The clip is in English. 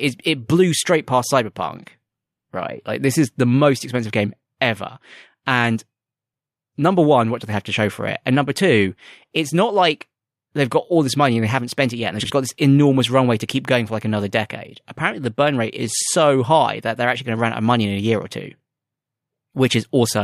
it it blew straight past Cyberpunk, right? Like this is the most expensive game ever. And number 1, what do they have to show for it? And number 2, it's not like they've got all this money and they haven't spent it yet and they've just got this enormous runway to keep going for like another decade. Apparently the burn rate is so high that they're actually going to run out of money in a year or two, which is also